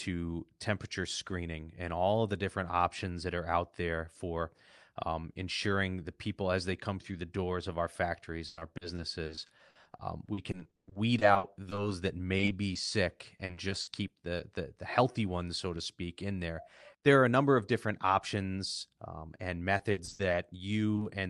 to temperature screening and all the different options that are out there for um, ensuring the people as they come through the doors of our factories and our businesses. Um, we can weed out those that may be sick and just keep the, the, the healthy ones, so to speak, in there. There are a number of different options um, and methods that you and